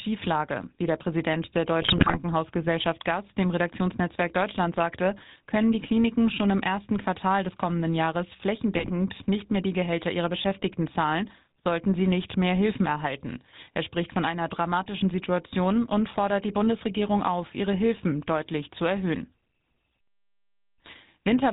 Schieflage. Wie der Präsident der Deutschen Krankenhausgesellschaft Gast dem Redaktionsnetzwerk Deutschland sagte, können die Kliniken schon im ersten Quartal des kommenden Jahres flächendeckend nicht mehr die Gehälter ihrer Beschäftigten zahlen, sollten sie nicht mehr Hilfen erhalten. Er spricht von einer dramatischen Situation und fordert die Bundesregierung auf, ihre Hilfen deutlich zu erhöhen. Winterberg